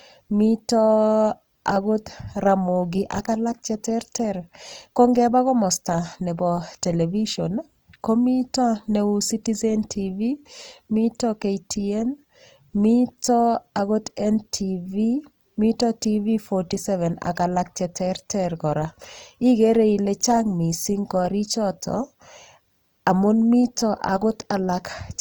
mito akot ramogi ak alak cheterter ko ngeba komosta nebo television ko mito neu Citizen TV mito KTN mito akot NTV mito TV47 ak alak cheterter kora ikere ile chang' mising' korichoto amun mito akot alak